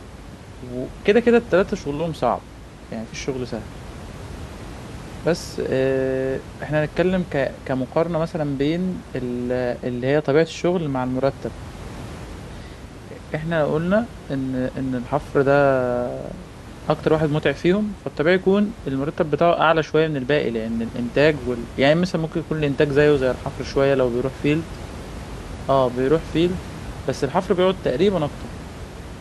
وكده كده التلاتة شغلهم صعب يعني مفيش شغل سهل بس آه، احنا هنتكلم ك... كمقارنة مثلا بين ال... اللي هي طبيعة الشغل مع المرتب احنا لو قلنا ان ان الحفر ده اكتر واحد متعب فيهم فالطبيعي يكون المرتب بتاعه اعلى شوية من الباقي لان الانتاج وال... يعني مثلا ممكن يكون الانتاج زيه زي الحفر شوية لو بيروح فيلد اه بيروح فيلد بس الحفر بيقعد تقريبا اكتر